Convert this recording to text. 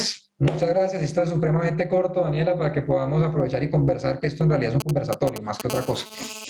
muchas gracias. Esto es supremamente corto, Daniela, para que podamos aprovechar y conversar, que esto en realidad es un conversatorio más que otra cosa.